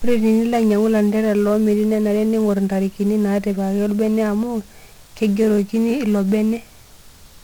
Ore tenilo anyiang'u lanterera loomiri nenare ning'or ntarikini natipikaki ilobene amu keigerokino ilobene.